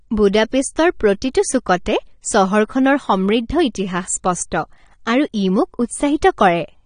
বুদাপেষ্টৰ প্ৰতিটো চুকতে চহৰখনৰ সমৃদ্ধ ইতিহাস স্পষ্ট, আৰু ই মোক উৎসাহিত কৰে।